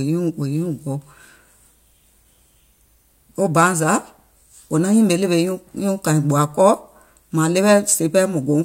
nyuùŋ wèè nyuùŋ gɔu, wo bȧuŋ zȧ wò naŋ nyìmè e ɗèwè nyuùŋ kȧìŋ gbòȧ kɔɔ mààŋ ɗeweɛ̀ sèè pɛɛ mùŋ gouŋ